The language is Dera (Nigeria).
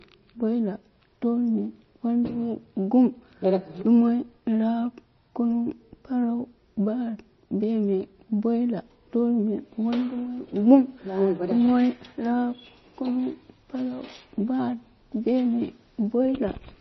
boila, torumen, wandu moi, gum dumoi, rap, kunung parau, bat, bemei, boila, torumen, wandumoi, gum dumoi, rap, kunung, parau, bat, bemli, boila